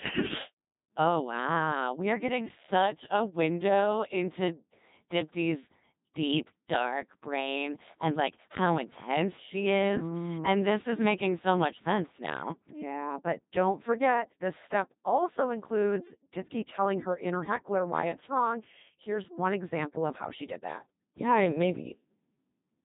crisis? Oh, wow. We are getting such a window into Dipti's deep, dark brain and like how intense she is. Mm. And this is making so much sense now. Yeah, but don't forget, this step also includes Dipty telling her inner heckler why it's wrong. Here's one example of how she did that. Yeah, maybe